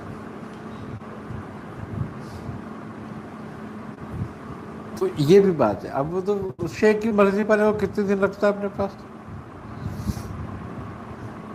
तो ये भी बात है अब वो तो शेख की मर्जी पर है वो कितने दिन रखता है अपने पास